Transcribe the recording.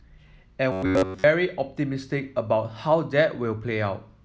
and we're very optimistic about how that will play out